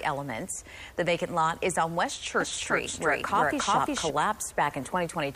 elements. The vacant lot is on West Church Street, where a coffee shop collapsed back in 2022.